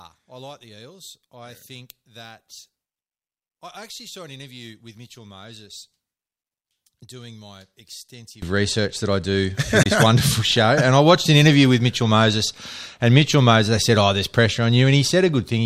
I like the Eels. I yeah. think that I actually saw an interview with Mitchell Moses doing my extensive research that I do for this wonderful show. And I watched an interview with Mitchell Moses, and Mitchell Moses, they said, Oh, there's pressure on you. And he said a good thing. He